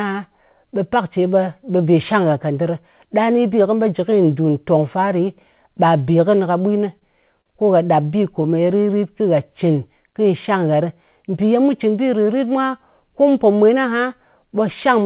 aha, ɓe pakce ɓe bè shang gha ka ndɨr. Ɗa ni bi kɨ me ji kɨnyi dùn tong fa ɗɨ, ɓa be kɨnɨ kaɓwinɨ, ko gha ɗap bi ye rit-rit, ko gha cɨn ko nyɨ shang gha ɗɨ. Mpì ye mu cɨn bi rìt-rit mwa, kum po mwen aha, ɓe shang